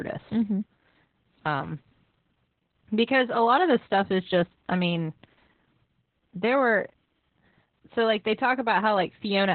hardest. Mm-hmm. Um, because a lot of this stuff is just, I mean, there were, so like they talk about how like Fiona